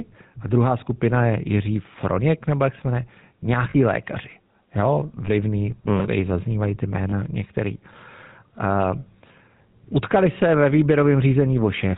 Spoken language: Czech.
a druhá skupina je Jiří Froněk, nebo jak se jmenuje, nějaký lékaři. Jo, vlivný, mm. tady zaznívají ty jména některý. Uh, utkali se ve výběrovém řízení o šéfa,